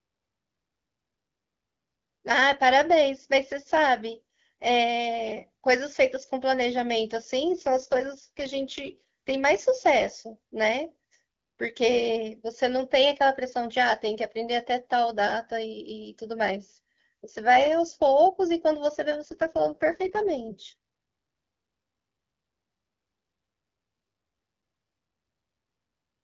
Ah, parabéns, mas você sabe, é, coisas feitas com planejamento assim são as coisas que a gente tem mais sucesso, né? Porque você não tem aquela pressão de, ah, tem que aprender até tal data e, e tudo mais. Você vai aos poucos e quando você vê, você tá falando perfeitamente.